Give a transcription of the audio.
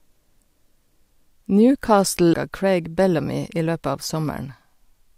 Newcastle Craig Bellamy i løpet av sommeren.